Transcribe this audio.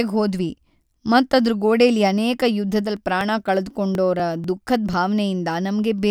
ಹೋದ್ವಿ ಮತ್ ಅದ್ರ ಗೋಡೆಲಿ ಅನೇಕ ಯುದ್ಧದಲ್ ಪ್ರಾಣ ಕಳ್ದುಕೊಂಡೋರಾ ದುಃಖದ್ ಭಾವನೆಯಿಂದ ನಮ್ಗೆ